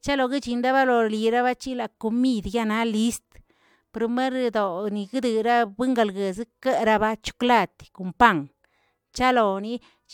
charo kachinta baroliya wachi la komid ya alist promerdoꞌo guedaragwingal guesiqueraba chiklati con pam, chaloni